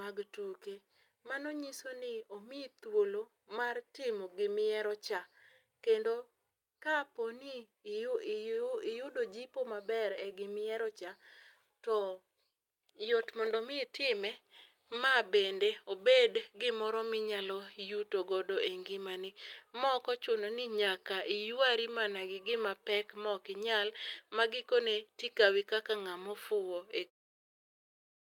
mag tuke. Mano nyiso ni omiyo thuolo mar timo gimi hero cha kendo kapo ni iyu iyudo jipo maber e gimihero cha to yot mondo mi itime mabende obed gimoro minyalo yuto godo e ngimani, mokochuno ni nyaka iywari mana gi gima pek moki nyal ma gikone tikawi kaka ng'ama ofuwo e kind oganda.